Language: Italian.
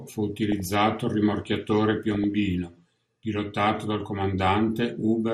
fu utilizzato il rimorchiatore "Piombino", pilotato dal comandante Uber